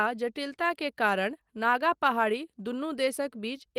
आ जटिलता के कारण नागा पहाड़ी, दुनू देशक बीच